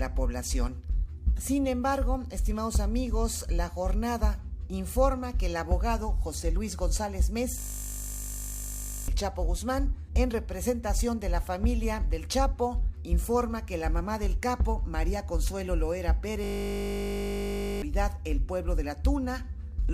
la población. Sin embargo, estimados amigos, la jornada informa que el abogado José Luis González Mesa, El Chapo Guzmán, en representación de la familia del Chapo, informa que la mamá del capo, María Consuelo Loera Pérez, seguridad el pueblo de La Tuna